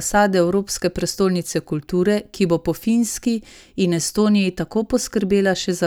ambasade Evropske prestolnice kulture, ki bo po Finski in Estoniji tako poskrbela še